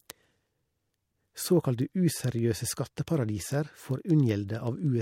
Såkalte useriøse skatteparadiser får unngjelde av